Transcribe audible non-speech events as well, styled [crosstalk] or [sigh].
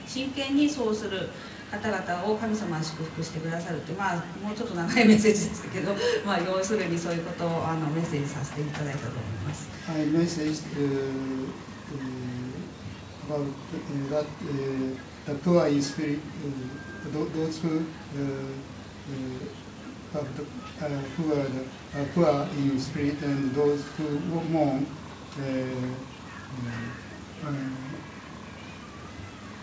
真剣にそうする方々を神様は祝福してくださるって、まあ、もうちょっと長い [laughs] メッセージでしたけど、まあ、要するにそういうことをあのメッセージさせていただいたと思います。はい、メッセージ、e d uh, about, that, uh, the Buddha is very, those who, uh, who are the Buddha in spirit and those who mourn uh, uh,